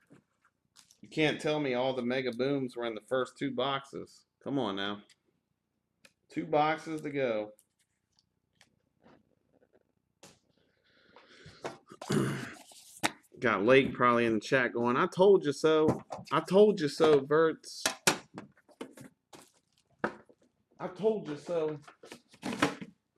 You can't tell me all the mega booms were in the first two boxes. Come on now. Two boxes to go. Got Lake probably in the chat going, I told you so. I told you so, Virts. I told you so.